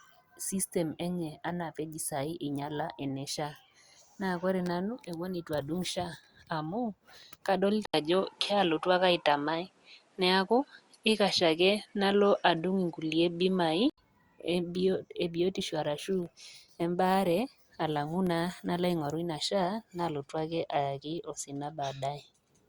system enye enaa pej sai inyala ene SHA. Naa ore nanu amu eton itu adung' SHA amu, kadolta ajo kalotu ake aitamai. Neeku, ikash ake nalo adung' inkulie bimai ebiotisho arashu embaare, alang'u naa nalo aing'oru ina SHA, nalotu ake ayaki osina badaye.